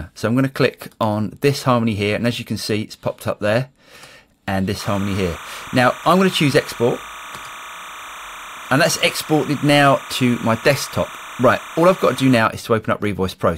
So I'm going to click on this harmony here and as you can see it's popped up there and this harmony here. Now I'm going to choose export and that's exported now to my desktop. Right, all I've got to do now is to open up Revoice Pro,